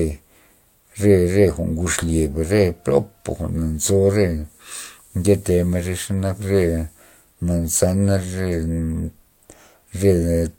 re're jwa'n ngud xlye re plopa jwa'n nzo re ngetem xenak re manzana re- re